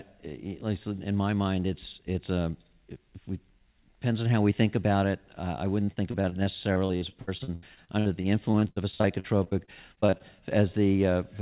I, at least in my mind, it's it's a depends on how we think about it. Uh, I wouldn't think about it necessarily as a person under the influence of a psychotropic, but as the, uh, for